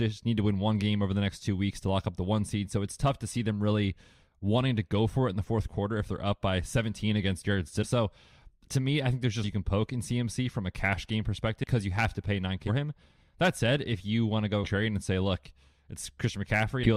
just need to win one game over the next two weeks to lock up the one seed. So it's tough to see them really wanting to go for it in the fourth quarter if they're up by 17 against Jarrett Stidham. So to me, I think there's just you can poke in CMC from a cash game perspective because you have to pay 9K him. That said, if you want to go contrarian and say, look, it's Christian McCaffrey, field